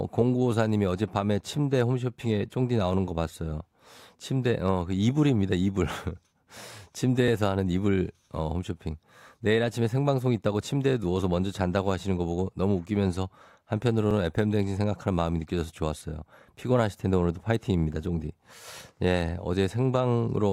0 9호4님이 어젯밤에 침대 홈쇼핑에 쫑디 나오는 거 봤어요. 침대, 어, 그 이불입니다, 이불. 침대에서 하는 이불 어, 홈쇼핑. 내일 아침에 생방송 있다고 침대에 누워서 먼저 잔다고 하시는 거 보고 너무 웃기면서 한편으로는 FM 행진 생각하는 마음이 느껴져서 좋았어요. 피곤하실 텐데 오늘도 파이팅입니다, 종디. 예, 어제 생방으로